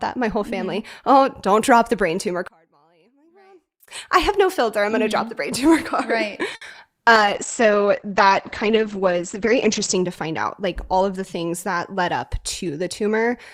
that. My whole family. Mm-hmm. Oh, don't drop the brain tumor card, Molly. I'm like, right. well, I have no filter. I'm going to drop mm-hmm. the brain tumor card. Right. Uh, so that kind of was very interesting to find out, like all of the things that led up to the tumor.